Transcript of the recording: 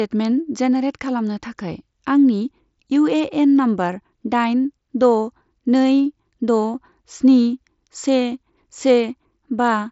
statement generate खालामनो थाखाय आंनि इउएएन नम्बर दाइन द' नै द' स्नि से से बा